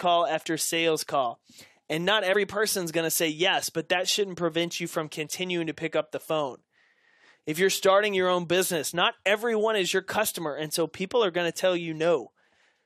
call after sales call. And not every person's going to say yes, but that shouldn't prevent you from continuing to pick up the phone. If you're starting your own business, not everyone is your customer. And so people are going to tell you no.